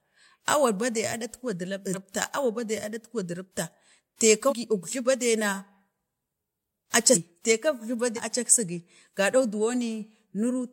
awa badei aɗatkuwa da rubta, teka ukjlagi ukjla bade na aca teka ukjla bade aca sihi gaɗan duwoni, na rutu